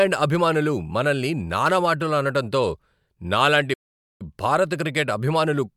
అభిమానులు మనల్ని నానా మాటలు అనడటంతో నాలాంటి భారత క్రికెట్ అభిమానులు